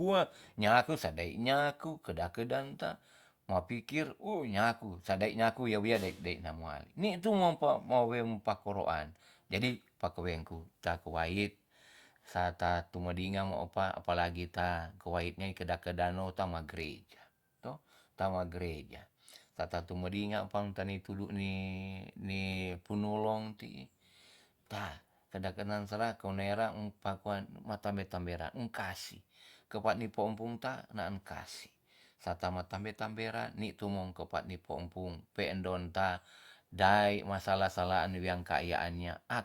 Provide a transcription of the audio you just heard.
kwa nyaku san dai nyaku kedan kedan ta, ma pikir u' nyaku sa dai nyaku ya wean dai na muali. ni tu mo po ma wen pako roan. jadi pakeweng ku ta kowait sa ta tu medinga mo epa palagi ta kowait nyai kedak kedan no tama greja toh- tama greja. sata tu medinga pang teni tudu ni ni punolong ti'i ta keda kenan sera ko nera um pakuan matambe tamberan um kasih kepa ni po empung ta, naan kasih. sa ta matamber tamberan ni tu mom kepa ni po empung pe ndon ta dai masala salaan wean kayaai an nya